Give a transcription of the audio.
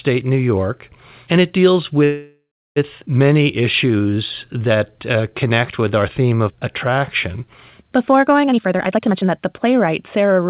upstate New York, and it deals with many issues that uh, connect with our theme of attraction. Before going any further, I'd like to mention that the playwright Sarah